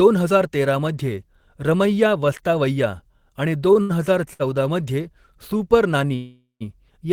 दोन हजार तेरा मध्ये 'रमैय्या वस्तावय्या' आणि दोन हजार चौदा मध्ये 'सुपर नानी'